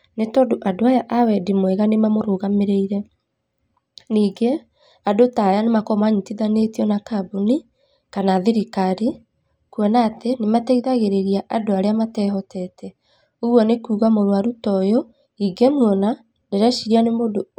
nĩ tondũ andũ aya a wendi mwega nĩ mamũrũgamĩrĩire. Ningĩ andũ ta aya nĩ makoragwo manyitithanĩtio na kambuni, kana thirikari, kuona atĩ, nĩ mateithagĩrĩria andũ arĩa matehotete. Ũguo nĩ kuga mũrwaru ta ũyũ, ingĩmuona ndĩreciria nĩ mũndũ